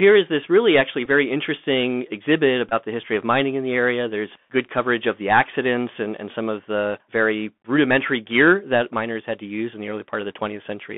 here is this really actually very interesting exhibit about the history of mining in the area. There's good coverage of the accidents and, and some of the very rudimentary gear that miners had to use in the early part of the 20th century,